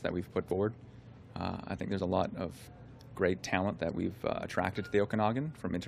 that we've put forward, uh, I think there's a lot of great talent that we've uh, attracted to the Okanagan from